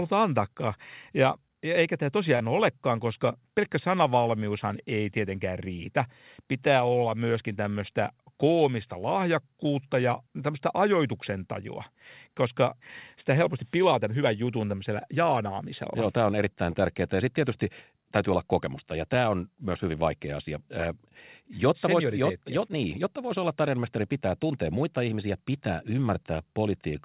haluta antaakaan. Ja eikä tämä tosiaan olekaan, koska pelkkä sanavalmiushan ei tietenkään riitä. Pitää olla myöskin tämmöistä koomista lahjakkuutta ja tämmöistä ajoituksen tajua, koska sitä helposti pilaa tämän hyvän jutun tämmöisellä jaanaamisella. Joo, tämä on erittäin tärkeää. Ja sitten tietysti täytyy olla kokemusta ja tämä on myös hyvin vaikea asia. Jotta voisi, jo, niin, jotta voisi olla tarjonamestari, pitää tuntea muita ihmisiä, pitää ymmärtää politiikan